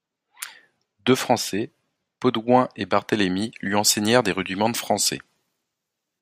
Deux Français, Podewin et Barthélemy, lui enseignèrent des rudiments de français.